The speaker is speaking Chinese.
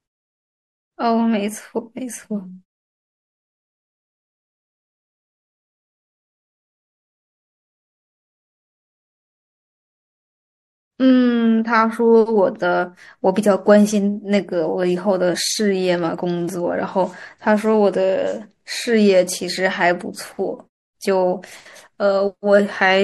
哦，没错，没错。嗯，他说我的我比较关心那个我以后的事业嘛，工作。然后他说我的事业其实还不错，就呃我还